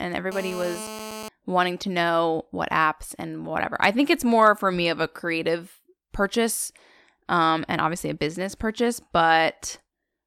and everybody was wanting to know what apps and whatever. I think it's more for me of a creative purchase, um, and obviously a business purchase, but